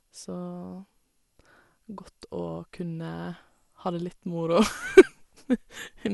Så godt å kunne ha det litt moro innimellom.